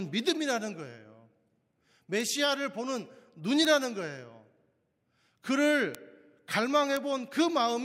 믿음이라는 거예요. 메시아를 보는 눈이라는 거예요. 그를 갈망해 본 그